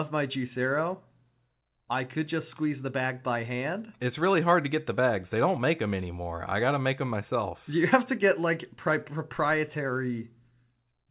my Juicero. I could just squeeze the bag by hand. It's really hard to get the bags. They don't make them anymore. I got to make them myself. You have to get like pri- proprietary